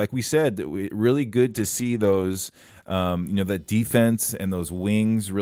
like we said, really good to see those um, you know, that defense and those wings really